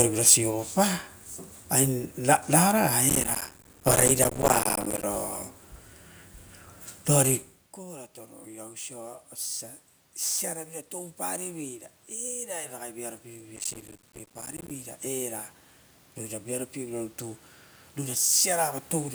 vearovira sovopa, ari raraga era ari eravua auoro roari kokovarato osia sa ro ira osa saravira touparevoira era ira raga vearo piepare veira, roira vearopie vira rutu sisiavara